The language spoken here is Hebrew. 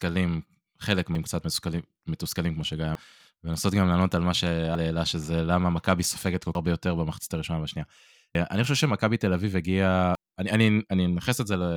מתוסכלים, חלק מהאוהדים קצת מתוסכלים, מתוסכלים, כמו שגיא ולנסות גם לענות על מה שהרל העלה, שזה למה מכבי סופגת כל הרבה יותר במחצית הראשונה והשנייה. אה, אני חושב שמכבי תל אביב הגיעה, אני, אני, אני נכנס את זה